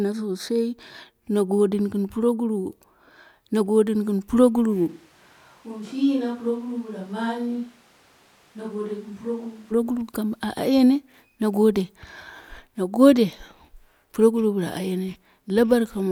sosai na godini gin puroguru. Na godini gɨn purogurui wom shi yina puroguru bala maannni na gode gɨn puroguru kam a yeni na gode na gode puroguru bɨla ayene labar ka ma